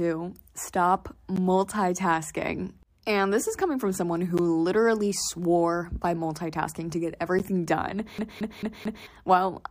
two stop multitasking. And this is coming from someone who literally swore by multitasking to get everything done. Well,